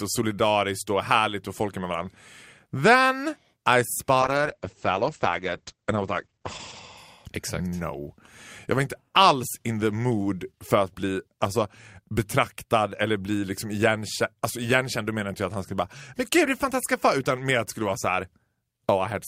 och solidariskt och härligt och folk är med varandra. Then I spotted a fellow faggot and I was like, oh, Exakt. no. Jag var inte alls in the mood för att bli alltså, betraktad eller bli liksom igenkänd. Alltså igenkänd, då menar inte jag att han skulle bara “men gud det fantastiska far” utan mer att det skulle vara så här “oh I had